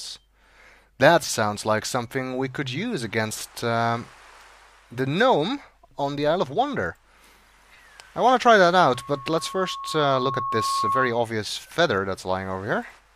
That sounds like something we could use against um, the gnome on the Isle of Wonder. I want to try that out, but let's first uh, look at this very obvious feather that's lying over here.